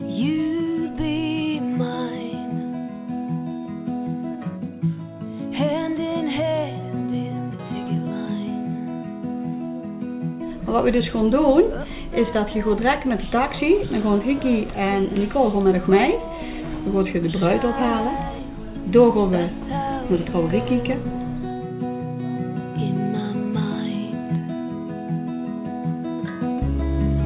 Hand in hand in the line. Wat we dus gewoon doen, is dat je gaat rekken met de taxi, dan gaan Ricky en Nicole gewoon met mij. Dan gaan je de bruid ophalen. Door gaan we naar de trouwe kijken.